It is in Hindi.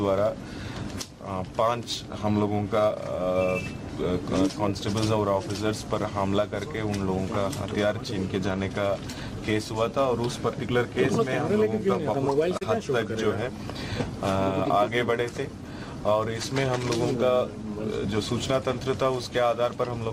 द्वारा पांच हम लोगों का कांस्टेबल्स और ऑफिसर्स पर हमला करके उन लोगों का हथियार छीन के जाने का केस हुआ था और उस पर्टिकुलर केस में हम लोगों का बहुत हद तक जो है तो आगे बढ़े थे और इसमें हम लोगों का जो सूचना तंत्र था उसके आधार पर हम लोग